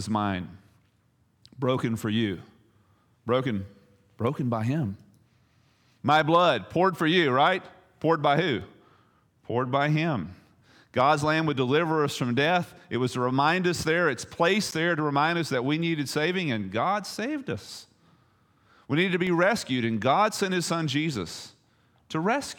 is mine, broken for you, broken, broken by him. My blood poured for you, right? Poured by who? Poured by him. God's Lamb would deliver us from death. It was to remind us there, it's placed there to remind us that we needed saving, and God saved us. We needed to be rescued, and God sent His Son Jesus to rescue